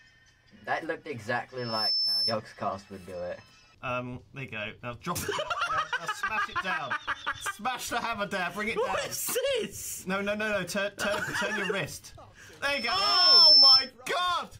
That looked exactly like how cast would do it. Um, there you go. Now drop it. now, now smash it down. Smash the hammer down. Bring it down. What is this? No, no, no, no. Turn, turn, turn your wrist. There you go. Oh, oh my god!